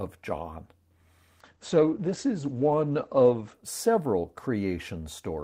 of John. So, this is one of several creation